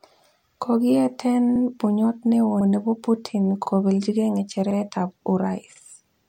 Kogiyeeten bunyoot newoo nebo Putin kopelijigei ngecheretab urais.